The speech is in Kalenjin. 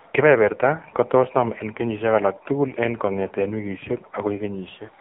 Keberberta kotos konam en kenyisiek alak tugul en kongeten wikisiek ako kenyisiek.